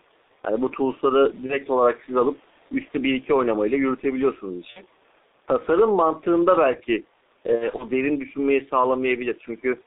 Yani bu tools'ları direkt olarak siz alıp üstü bir iki oynamayla yürütebiliyorsunuz işi. Tasarım mantığında belki e, o derin düşünmeyi sağlamayabilir. Çünkü